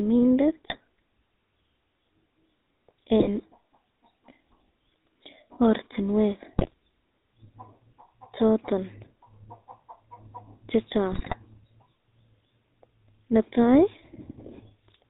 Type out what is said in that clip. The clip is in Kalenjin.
temindet eng ortinwek choton chechang, netai